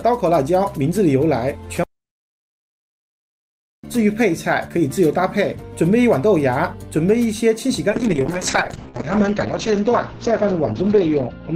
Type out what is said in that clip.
刀口辣椒名字的由来。全至于配菜，可以自由搭配。准备一碗豆芽，准备一些清洗干净的油麦菜，把它们改刀切成段，再放入碗中备用。我